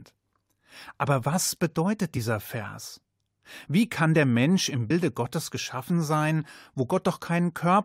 Aber was bedeutet dieser Vers? Wie kann der Mensch im Bilde Gottes geschaffen sein, wo Gott doch keinen Körper